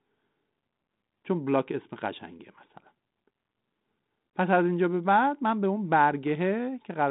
چون بلاک اسم قشنگیه مثلا پس از اینجا به بعد من به اون برگهه که قراره